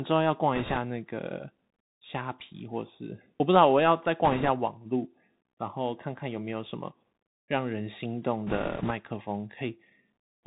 之后要逛一下那个虾皮，或是我不知道我要再逛一下网路，然后看看有没有什么。让人心动的麦克风，可以，